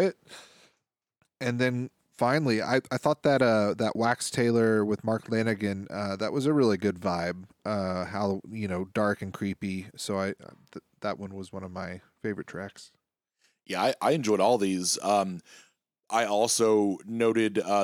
it. And then finally, I, I thought that uh that Wax Tailor with Mark Lanegan uh, that was a really good vibe. Uh, how you know dark and creepy. So I th- that one was one of my favorite tracks. Yeah, I, I enjoyed all these. Um, I also noted uh,